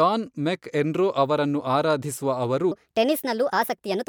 John McEnroe ಅವರನ್ನು ಆರಾಧಿಸುವ ಅವರು ಟೆನಿಸ್ನಲ್ಲೂ ಆಸಕ್ತಿಯನ್ನು